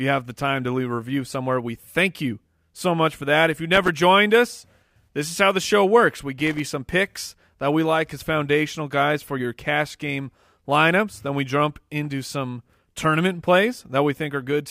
you have the time to leave a review somewhere, we thank you so much for that. If you never joined us, this is how the show works. We give you some picks that we like as foundational guys for your cash game lineups. Then we jump into some tournament plays that we think are good